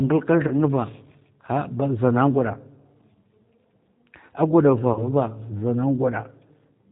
gèlka zlèr nènga ba, habba zana ngwada, a gwada vav ba zana ngwada,